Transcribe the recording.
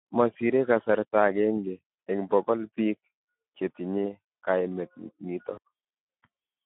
Masire kasarta agenge eng pokol biik chetinye kaimet nitok.